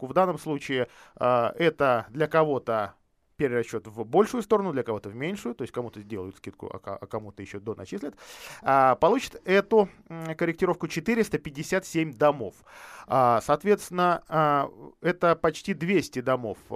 В данном случае э, это для кого-то перерасчет в большую сторону, для кого-то в меньшую, то есть кому-то сделают скидку, а, а кому-то еще до начислят, э, получит эту корректировку 457 домов. соответственно, это почти 200 домов